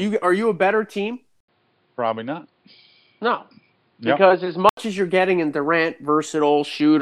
you are you a better team? Probably not. No, Yep. because as much as you're getting in Durant, versatile